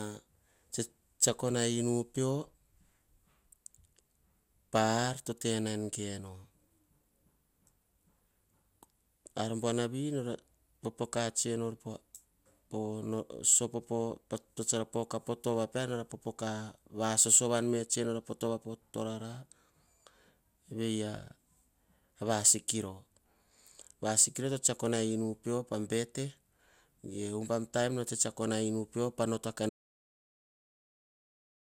tsitsakona tana kave peo pah taba to tena pah geno. Poka vasosovan menora poh tova poh torara vei avasikiro, vasikiro to tsitakona enu pah noto a kain